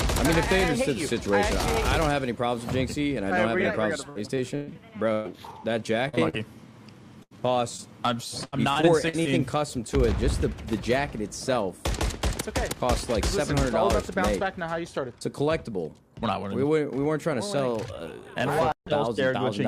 I mean, if they understood the situation, I, I, don't have any problems with Jinxy, and I don't have any problems with Space Station. Bro, that jacket. Unlucky. Boss. I'm, I'm not Before anything custom to it, just the, the jacket itself. It's okay. Costs like Listen, $700. It's all about to bounce back now how you started. It's a collectible. We're not winning. We, we, we weren't trying to sell uh, and $1,000